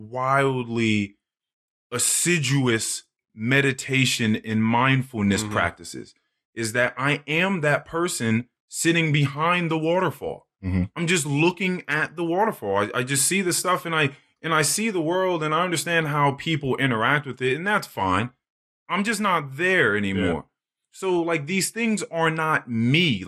wildly assiduous meditation and mindfulness mm-hmm. practices is that I am that person sitting behind the waterfall. Mm-hmm. I'm just looking at the waterfall. I, I, just see the stuff and I and I see the world and I understand how people interact with it, and that's fine. I'm just not there anymore. So like these things are not me.